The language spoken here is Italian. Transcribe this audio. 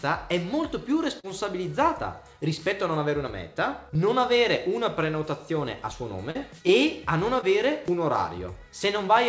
è molto più responsabilizzata rispetto a non avere una meta, non avere una prenotazione a suo nome e a non avere un orario. Se non vai